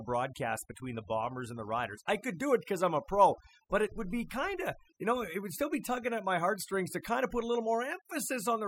broadcast between the Bombers and the Riders, I could do it because I'm a pro, but it would be kind of, you know, it would still be tugging at my heartstrings to kind of put a little more emphasis on the